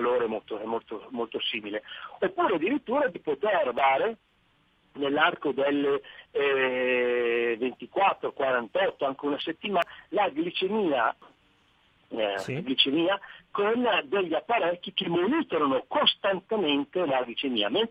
valore è molto, è molto, molto simile. Oppure addirittura di poter valutare nell'arco delle eh, 24-48, anche una settimana, la glicemia sì. Eh, glicemia con degli apparecchi che monitorano costantemente la glicemia, mentre